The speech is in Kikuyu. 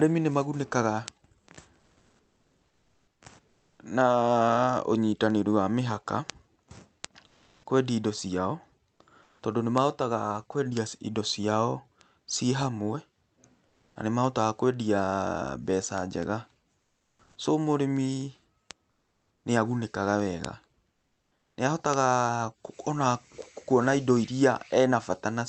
Arĩmi nĩmagunĩkaga na ũnyitanĩri wa mĩhaka kwendia indo ciao, tondũ nĩmahotaga kwendia indo ciao, ciĩ hamwe na nĩmahotaga kwendia mbeca njega. So mũrĩmi nĩagunĩkaga wega, nĩahotaga ona kuona indo iria ena bata nacio